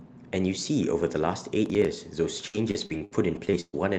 and you see over the last eight years those changes being put in place one at